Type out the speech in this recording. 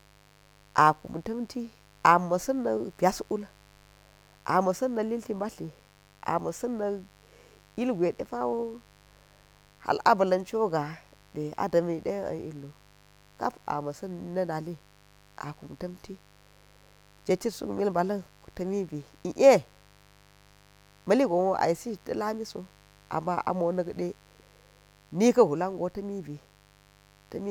a kum tamti a ma̱sa̱n na̱ byas wul a ma̱sa̱n na̱ byas wul a ma̱sa̱n na̱ lilti mbatla a ma̱sa̱n na̱ ilgwe depawo hal a bala̱n chogo de a da̱mide illu kap a ma̱san na̱naly a kum tamti jetit suk mil ba̱la̱n tami bi i e ma̱li gon wo i yisi ta̱miso amma amo nkde ni lah hwulan go tami